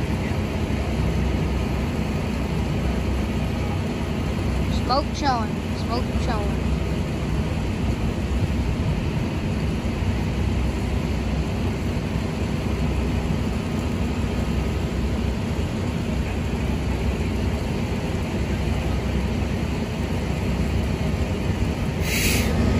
Smoke showing. Smoke showing.